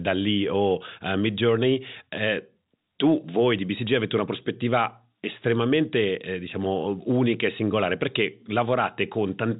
Dalli o eh, Midjourney, eh, tu, voi di BCG avete una prospettiva estremamente eh, diciamo unica e singolare perché lavorate con